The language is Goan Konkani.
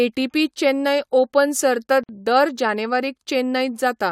एटीपी चेन्नई ओपन सर्त दर जानेवारीक चेन्नईंत जाता.